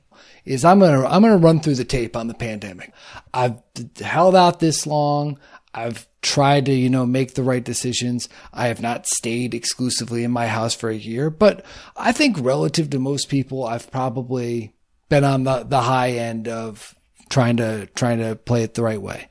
is I'm going to I'm going to run through the tape on the pandemic. I've held out this long. I've tried to, you know, make the right decisions. I have not stayed exclusively in my house for a year, but I think relative to most people, I've probably been on the, the high end of trying to trying to play it the right way.